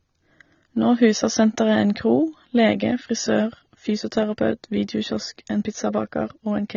Nå huser senteret en kro, lege, frisør, fysioterapeut, videokiosk, en pizzabaker og en